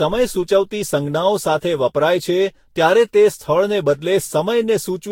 સમય સૂચવતી સંજ્ઞાઓ સાથે વપરાય છે ત્યારે તે સ્થળને બદલે સમયને સૂચવી